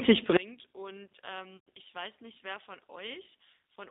sich bringt. Und ähm, ich weiß nicht, wer von euch, von